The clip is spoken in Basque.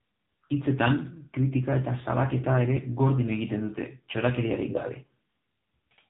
Hitzetan, kritika eta salaketa ere gordin egiten dute, txorakeriarik gabe.